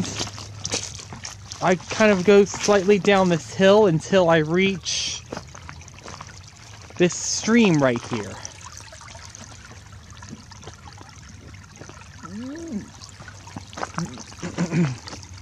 I kind of go slightly down this hill until I reach this stream right here. Mm.